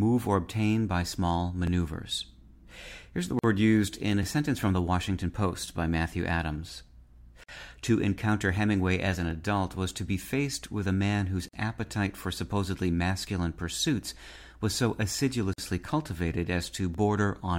move or obtain by small maneuvers. Here's the word used in a sentence from the Washington Post by Matthew Adams. To encounter Hemingway as an adult was to be faced with a man whose appetite for supposedly masculine pursuits was so assiduously cultivated as to border on